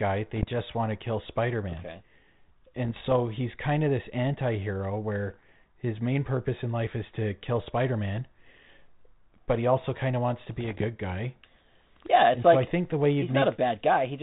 guy, they just want to kill Spider Man. Okay. And so he's kind of this anti hero where his main purpose in life is to kill Spider Man, but he also kind of wants to be a good guy. Yeah, it's and like. So I think the way you. He's make... not a bad guy, he